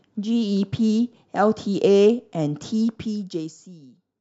G E P L T A and T P J C